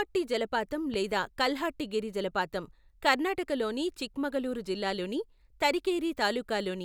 జలపాతం లేదా కల్హట్టిగిరి జలపాతం కర్ణాటకలోని చిక్మగళూరు జిల్లాలోని తరికేరీ తాలూకాలోని